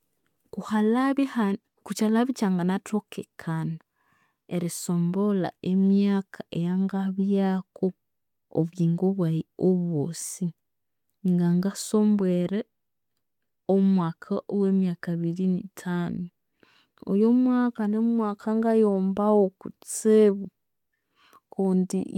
kuhalyabya ihane, kukyiryabya ikyanganathokekana erisombolha emyaka eyangabyaku obuyingo bwayi obwosi, ngangasombwere omwaka owemyaka abirinithanu. Oyomwaka nimwaka ngayighombaghu kutsibu kundi